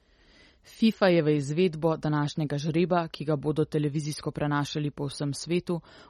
Fifa je v izvedbo današnjega žreba, ki ga bodo televizijsko prenašali po vsem svetu,